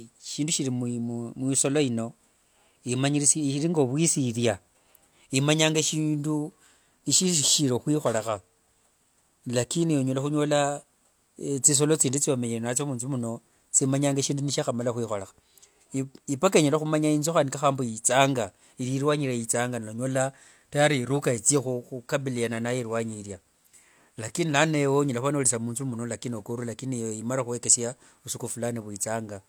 shindu shiri muisolo ino imanyirisingia, yiiri ngo vuisiria, imanyanga shindu nishishiri hwihoreha, lakini onyala hunyola tsisolo tsindi tsiomenyere natsio munzu muno, tsimanyanga shindu shiahamala huihorera. Ipaka inyala humanya inzuha kahavanga mbu yiitsanga, yiiri rwanyi eria yiitsanga, nonyola tayari iruka itsia hukabiliana nayoo rwanyi eria, lakini lano ewe onyala ohuva sa noori munzu muno lakini okorerwe lakini imarire huhuekesia omuoko fulani kwitsanga.